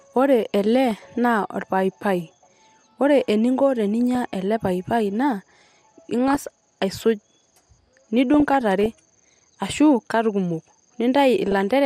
ore ele naa orpaipai . ore eninko teninya ele paipai naa ingas aisuj ,nidung kat are, ashu kat kumok ,nintai ilanterera